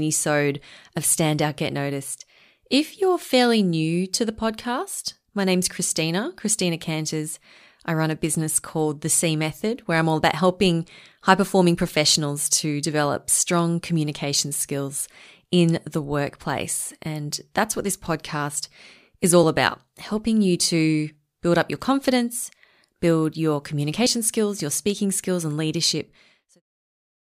mini-sode of Stand Out Get Noticed. If you're fairly new to the podcast, my name's Christina, Christina Canters. I run a business called The C Method, where I'm all about helping high-performing professionals to develop strong communication skills in the workplace. And that's what this podcast is all about, helping you to build up your confidence, build your communication skills, your speaking skills, and leadership – so that you can stand